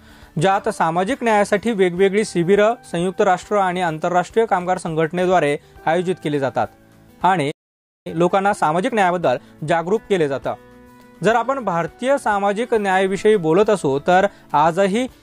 ज्यात सामाजिक न्यायासाठी वेगवेगळी शिबिरं संयुक्त राष्ट्र आणि आंतरराष्ट्रीय कामगार संघटनेद्वारे आयोजित केली जातात आणि लोकांना सामाजिक न्यायाबद्दल जागरूक केले जातं जर आपण भारतीय सामाजिक न्यायाविषयी बोलत असू तर आजही